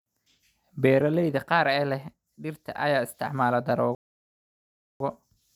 Beeralayda qaar ee leh dhirta ayaa isticmaala daroogo.